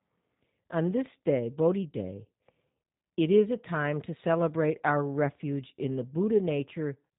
On this day, Bodhi Day, it is a time to celebrate our refuge in the Buddha nature